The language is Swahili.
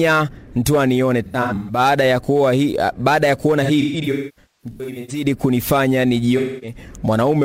mtu anione tam. Baada ya, kuwa hii, ah, baada ya kuona hii video ndio imezidi kunifanya nijione mwanaume